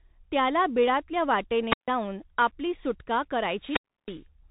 त्याला बिळातल्या वाटेने जाऊन आपली सुटका करायची